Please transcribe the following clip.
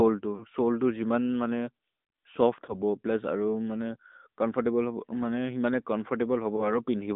सोउल् तु, सोउल् तु जिमन् मन्ने सोफ्त् होबो। प्लुस् अरो मन्ने चोम्फोर्तब्ले होबो, मन्ने चोम्फोर्तब्ले होबो, पिन्हि